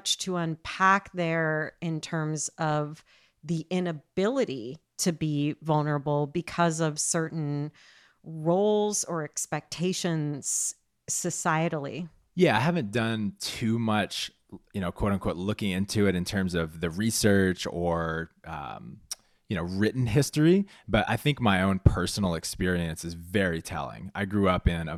much to unpack there in terms of the inability to be vulnerable because of certain roles or expectations societally. Yeah, I haven't done too much, you know, quote unquote, looking into it in terms of the research or um, you know written history but i think my own personal experience is very telling i grew up in a